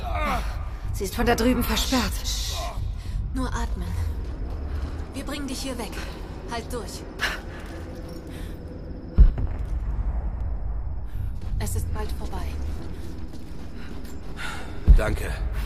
Sie ist von da drüben versperrt. Nur atmen. Wir bringen dich hier weg. Halt durch. Es ist bald vorbei. Danke.